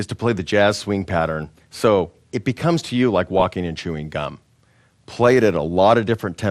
to play the jazz swing pattern so it becomes to you like walking and chewing gum. Play it at a lot of different